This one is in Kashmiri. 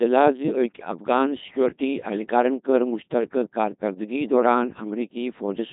اطلاع زِ أکۍ افغان سیکیورٹی اہلکارَن کٔر مشترقہٕ كاركردگی دوران امریکی فوجس